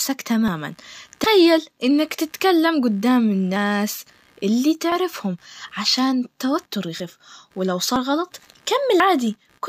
نفسك تماماً, تخيل إنك تتكلم جدام الناس اللي تعرفهم, عشان التوتر يخف, ولو صار غلط, كمل عادي,